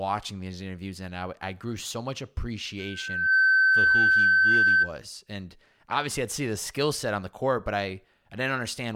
watching these interviews and I, I grew so much appreciation for who he really was. And obviously I'd see the skill set on the court, but I, I didn't understand.